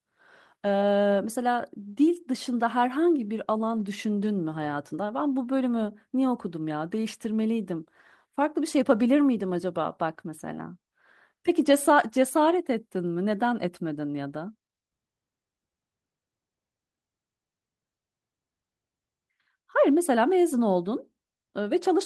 E, mesela dil dışında herhangi bir alan düşündün mü hayatında? Ben bu bölümü niye okudum ya? Değiştirmeliydim. Farklı bir şey yapabilir miydim acaba? Bak mesela. Peki cesa- cesaret ettin mi? Neden etmedin ya da? Hayır, mesela mezun oldun e, ve çalışmaya